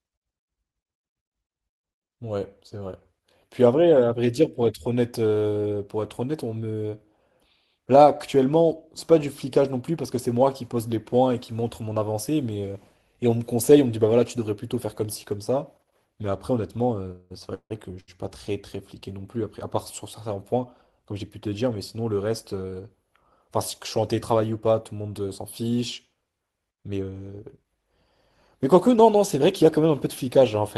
Ouais, c'est vrai. Puis à vrai, à vrai dire, pour être honnête, euh, pour être honnête, on me. Là, actuellement, c'est pas du flicage non plus parce que c'est moi qui pose les points et qui montre mon avancée, mais euh, et on me conseille, on me dit bah voilà, tu devrais plutôt faire comme ci, comme ça. Mais après, honnêtement, euh, c'est vrai que je suis pas très très fliqué non plus, après, à part sur certains points, comme j'ai pu te dire, mais sinon le reste, euh, enfin si je suis en télétravail ou pas, tout le monde euh, s'en fiche. Mais, euh, Mais quoique, non, non, c'est vrai qu'il y a quand même un peu de flicage hein, en fait.